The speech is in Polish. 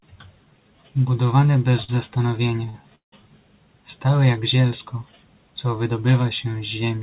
"Budowane bez zastanowienia, stały jak zielsko, co wydobywa się z ziemi."